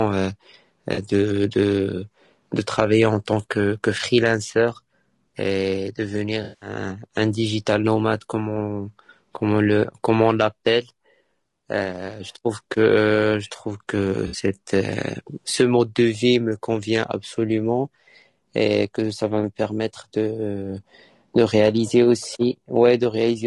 euh, euh, de, de, de travailler en tant que, que freelancer et devenir un, un digital nomade, comme on, comme on le, comme on l'appelle. Euh, je trouve que, je trouve que cette, euh, ce mode de vie me convient absolument et que ça va me permettre de, de réaliser aussi, ouais, de réaliser